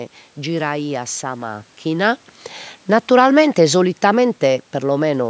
giraiat sa macchina, naturalmente solitamente per lo meno